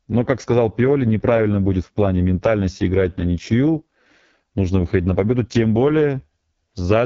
Но, как сказал Пиоли, неправильно будет в плане ментальности играть на ничью, нужно выходить на победу. Тем более Зальцбург